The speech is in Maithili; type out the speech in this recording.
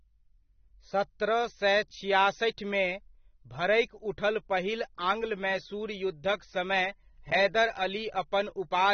सत्रह सए छिआसठिमे, भड़कि उठल पहिल आंग्ल मैसूर युद्धक समय हैदर अली अपन उपाधि